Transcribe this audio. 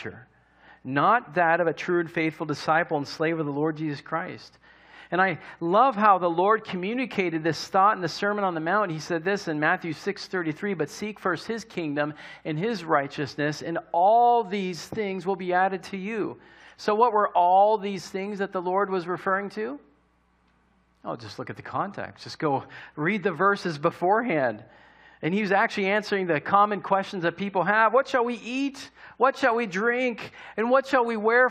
not that of a true and faithful disciple and slave of the Lord Jesus Christ. And I love how the Lord communicated this thought in the Sermon on the Mount. He said this in Matthew 6:33, "But seek first his kingdom and his righteousness, and all these things will be added to you." So, what were all these things that the Lord was referring to? Oh, just look at the context. Just go read the verses beforehand. And he was actually answering the common questions that people have What shall we eat? What shall we drink? And what shall we wear